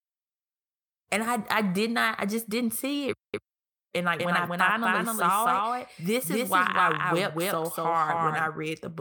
And I, I did not, I just didn't see it. And like when I finally saw it, this is why I wept so hard when I read the book